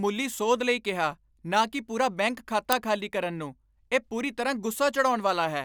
ਸੋਧ ਲਈ ਕਿਹਾ, ਨਾ ਕਿ ਪੂਰਾ ਬੈਂਕ ਖਾਤਾ ਖਾਲੀ ਕਰਨ ਨੂੰ! ਇਹ ਪੂਰੀ ਤਰ੍ਹਾਂ ਗੁੱਸਾ ਚੜ੍ਹਾਉਣ ਵਾਲਾ ਹੈ।